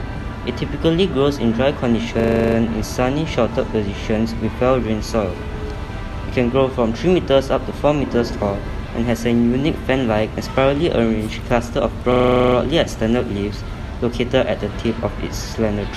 It typically grows in dry conditions in sunny, sheltered positions with well-drained soil. It can grow from 3 meters up to 4 meters tall and has a unique fan-like and spirally arranged cluster of broadly extended leaves located at the tip of its slender